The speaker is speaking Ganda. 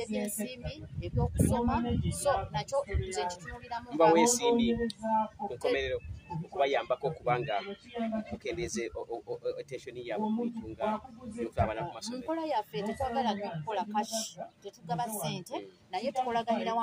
ez'ebyensimbi ebyokusoma so nakyo nze nkitunuliramu okubayambako okubanga mukendeeze atensioni yabwe muitunga yokulabana ku masomero nkola yaffe tetwagala gyokukola kashi tetugaba ssente naye tukolaganira